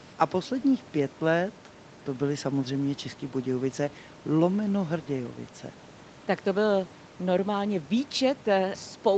A posledních pět let to byly samozřejmě český Budějovice, lomeno Hrdějovice tak to byl normálně výčet eh,